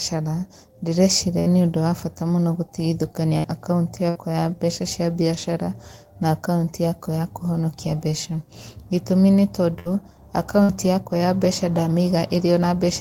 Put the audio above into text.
mbiacara ndireciria nĩ ũndũ wa bata gũtigithũkania akauti yakwa ya mbeca ciakwa cia mbiacara na akaunti yakwa ya kũhonokia mbeca, gĩtũmi nĩ tondũ, akaunti yakwa ya mbeca ndamĩiga ĩrĩ-ona mbeca